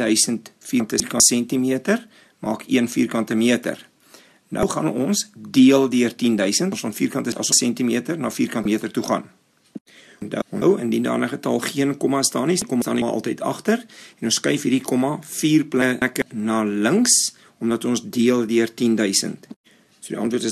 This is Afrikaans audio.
10000 vierkante sentimeter maak 1 vierkante meter. Nou gaan ons deel deur 10000 as ons van vierkante sentimeter na vierkante meter toe gaan. Onthou indien daar 'n getal geen komma staan nie, staan die komma altyd agter en ons skuif hierdie komma 4 plekke na links omdat ons deel deur 10000. So die antwoord is